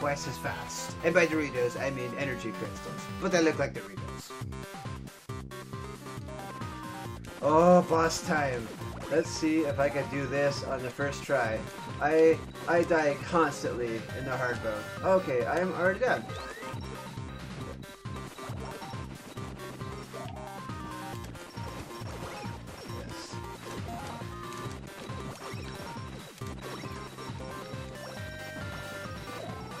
twice as fast. And by Doritos, I mean energy crystals. But they look like Doritos. Oh, boss time. Let's see if I can do this on the first try. I I die constantly in the hard mode. Okay, I am already done.